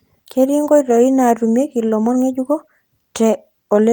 ketii nkotoi natumieki lomon ngejuk te ole